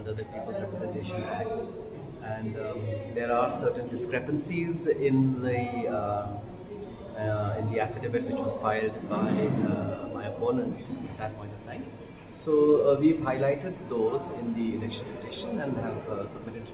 under the People's Representation Act and um, there are certain discrepancies in the uh, uh, in the affidavit which was filed by uh, my opponent at that point of time. So uh, we've highlighted those in the election petition and have uh, submitted it